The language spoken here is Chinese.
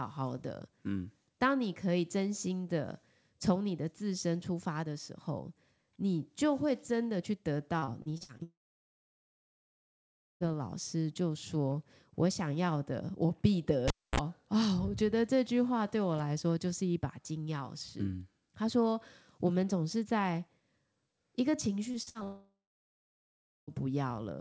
好的。嗯，当你可以真心的从你的自身出发的时候，你就会真的去得到你想老师就说：“我想要的，我必得到。”啊，我觉得这句话对我来说就是一把金钥匙。他说：“我们总是在一个情绪上不要了。